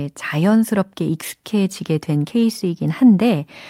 자연스럽게 익숙해지게 된 케이스이긴 한데,